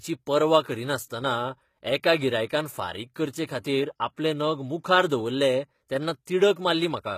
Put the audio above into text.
पर्वा करिनासतना एका गिरायकान फारीक करचेखातीर आपले नग मुखार दवरले तेन्ना तिडक मारली म्हाका.